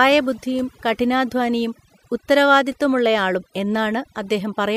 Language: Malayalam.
സഹായബുദ്ധിയും കഠിനാധ്വാനിയും ഉത്തരവാദിത്വമുള്ളയാളും എന്നാണ് അദ്ദേഹം